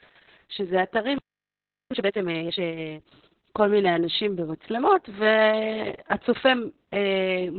שזה אתרים שבעצם אה, יש אה, כל מיני אנשים במצלמות, והצופה אה,